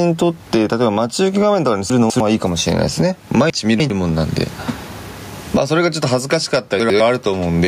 撮って例えば待ち受け画面とかにするのはいいかもしれないですね毎日見るもんなんでまあそれがちょっと恥ずかしかったりいろいろあると思うん